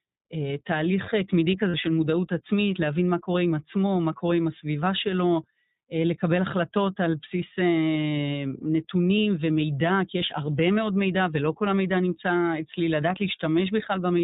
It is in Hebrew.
אה, תהליך תמידי כזה של מודעות עצמית, להבין מה קורה עם עצמו, מה קורה עם הסביבה שלו, אה, לקבל החלטות על בסיס אה, נתונים ומידע, כי יש הרבה מאוד מידע ולא כל המידע נמצא אצלי, לדעת להשתמש בכלל במידע